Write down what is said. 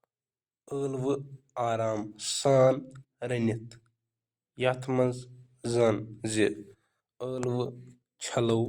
کْریو preheat 425°F تام آلو چھلِو